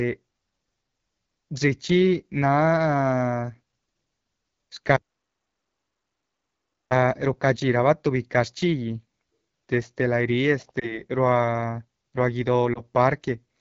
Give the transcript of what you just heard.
dxíchxi. náha shcá rucaha dxirahbah tuhbi cashchxílli este lahayih ríh ruá guido´, lóho parque